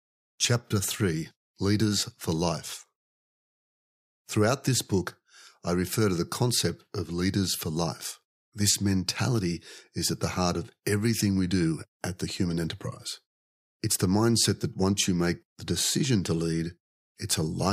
Chapter 3 Leaders for Life. Throughout this book, I refer to the concept of leaders for life. This mentality is at the heart of everything we do at the human enterprise. It's the mindset that once you make the decision to lead, it's a